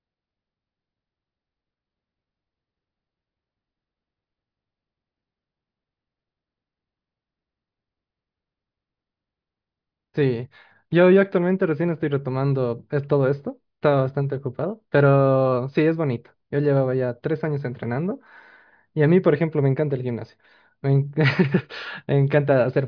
Sí, yo, yo actualmente recién estoy retomando eh, todo esto, estaba bastante ocupado, pero sí, es bonito. Yo llevaba ya tres años entrenando y a mí, por ejemplo, me encanta el gimnasio. Me, en- me encanta hacer